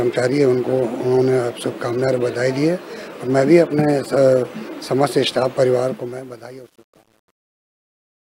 कर्मचारी हैं उनको उन्होंने आप शुभकामनाएं और बधाई दी है और मैं भी अपने समस्त स्टाफ परिवार को मैं बधाई और शुभकामनाएं देता हूँ